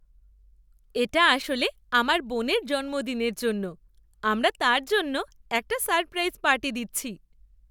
এটা আসলে আমার বোনের জন্মদিনের জন্য। আমরা তার জন্য একটা সারপ্রাইজ পার্টি দিচ্ছি।